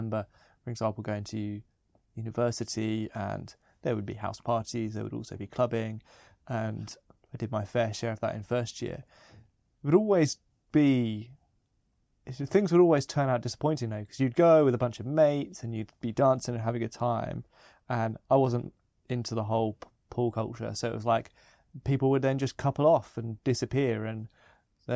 remember, for example, going to university and there would be house parties. There would also be clubbing, and I did my fair share of that in first year. It would always be things would always turn out disappointing though because you'd go with a bunch of mates and you'd be dancing and having a good time and i wasn't into the whole pool culture so it was like people would then just couple off and disappear and